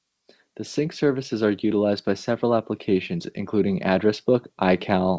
The sync services are utilized by several applications including Address Book, iCal,